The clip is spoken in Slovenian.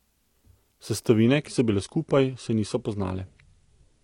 Sestavine, ki so bile skupaj, se niso poznale.